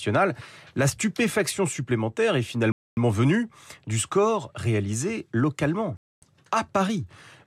national, la stupéfaction supplémentaire est finalement venue du score réalisé localement, à Paris,